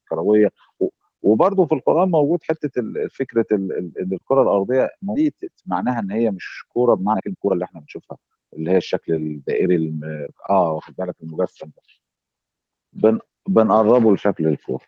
الكرويه و- وبرضه في القران موجود حته ال- فكره ال- ال- ان الكره الارضيه دي ت- ت- معناها ان هي مش كوره بمعنى كلمه كوره اللي احنا بنشوفها اللي هي الشكل الدائري الم... اه واخد بالك المجسم بن بنقربه لشكل الفور